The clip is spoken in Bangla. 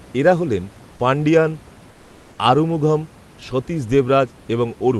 এরা হল পাণ্ডিয়ান, আরুমুঘম, সতীশ দেবরাজ, এবং অরুণ